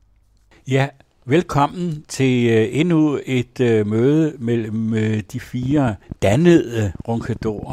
Ja, velkommen til øh, endnu et øh, møde mellem de fire dannede runkedårer.